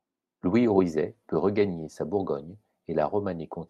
Louis Orizet peut regagner sa Bourgogne et la Romanée Conti